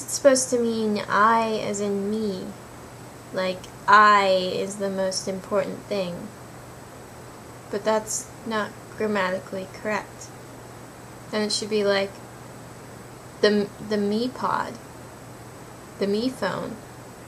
it's supposed to mean I as in me. Like, I is the most important thing. But that's not grammatically correct. And it should be like the, the me pod, the me phone.